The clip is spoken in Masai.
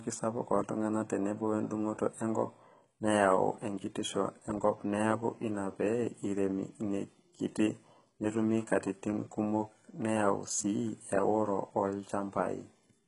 sapuk ooltungana tenebo wendung'oto enkop nayawua enkitisho enkop neiko ina pee eiremi ine kiti netumi katitin kumok nayau sii earro oo ilchambai.